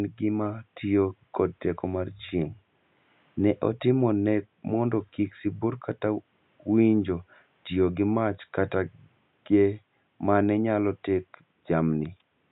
gima tiyo kod teko mar chieng'. Ne otimo ne mondo kik sibuor kata winjo tiyo gi mach kata mane nyalo jamni.